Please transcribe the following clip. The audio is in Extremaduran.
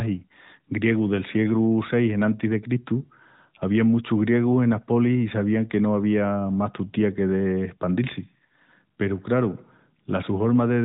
griegu del siegru seis enantis de Cristu. Avían muchus griegus enas polis i sabián que no avía más tutía que despandil-si. Peru, craru la su horma de